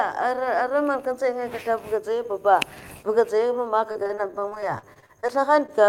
arai ara man nga nzai kata vaga adzaiya baba, vaga adzaiya ah mama aka gata na babngaya ta slaha de ka